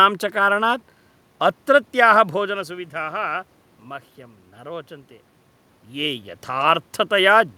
च कारणात् अत्रत्याः भोजनसुविधाः मह्यं न रोचन्ते, ये यथार्थतया